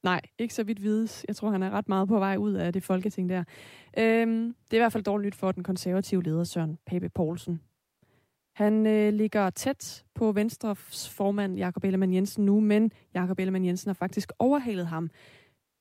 Nej, ikke så vidt vides. Jeg tror, han er ret meget på vej ud af det folketing der. Øhm, det er i hvert fald dårligt nyt for den konservative leder Søren Pape Poulsen. Han øh, ligger tæt på Venstres formand Jakob Ellemann Jensen nu, men Jakob Ellemann Jensen har faktisk overhalet ham.